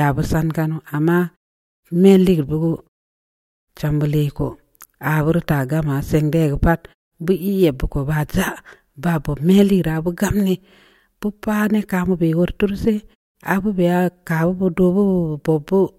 yaba san kun nu ama mii lii dugue chambə leko a war bu gamina siin bugae pat bə ii yə buku ba taa ba buup me lii ra bu gam nii buu paa bə bəra wu tur sa'ay a buu buu ya ka wu bu do wabuwa buu buo